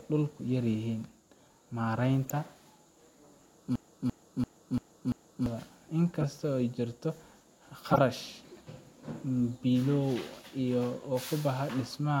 dhulku yaryahay. Inkasta oo ay jirto kharash bilow ah oo ku baxa dhismaha